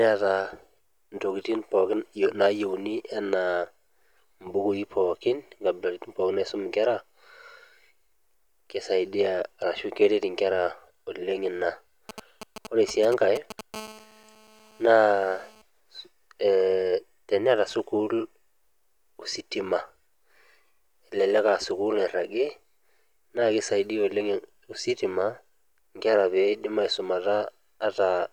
teneeta intokitin pookin naayieuni enaa imbukui pookin inkabilaritin pookin naisum inkera keisaidia ashuu keret inkera oleng ina ore sii enkae naa teneeta school ositima olelek aa school nairagi na keisidai ositima inkera peidim aisumata